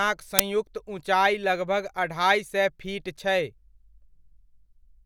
संयुक्त ऊँचाइ लगभग अढ़ाइ सए फीट छै।